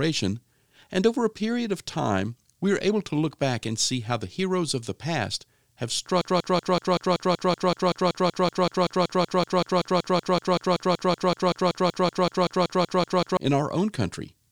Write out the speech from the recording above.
generation, and over a period of time, we are able to look back and see how the heroes of the past have struggled in our own country.